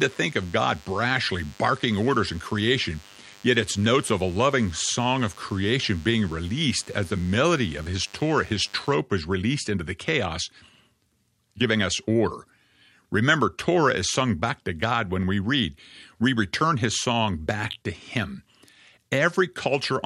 to think of God brashly barking orders in creation, yet it's notes of a loving song of creation being released as the melody of his Torah, his trope, is released into the chaos, giving us order. Remember, Torah is sung back to God when we read. We return his song back to him. Every culture